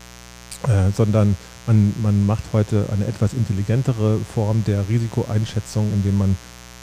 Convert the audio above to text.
Äh, sondern man, man macht heute eine etwas intelligentere Form der Risikoeinschätzung, indem man